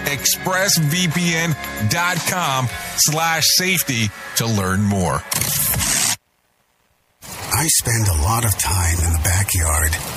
Expressvpn.com slash safety to learn more. I spend a lot of time in the backyard,